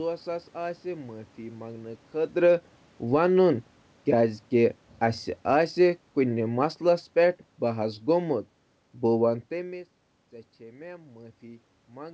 دوستس معٲفی منٛگنہٕ خٲطرٕ ونان۔ تۄہہِ یہِ راتھ کوٚر، تۄہہِ چُھو بدتمیزی سان بَحَژ کٔرمٕژ۔ مےٚ اوس عام پٲٹھۍ پننہِ دٔلیٖلہِ ہُنٛد اظہار کرنہٕ یِو مگر تۄہہِ کوٚر مےٚ سۭتۍ بدتمیزی سۭتۍ بدسلوکی ۔ اگر أسۍ یہِ